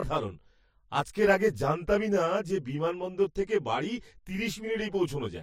আজকের আগে জানতামই না যে বিমানবন্দর থেকে বাড়ি তিরিশ মিনিটেই পৌঁছানো যায়।